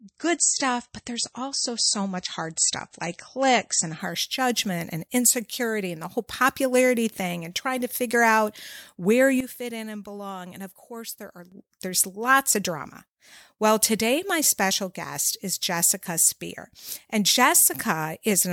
good stuff, but there's also so much hard stuff like cliques and harsh judgment and insecurity and the whole popularity thing and trying to figure out where you fit in and belong. And of course there are there's lots of drama. Well, today my special guest is Jessica Speer. And Jessica is an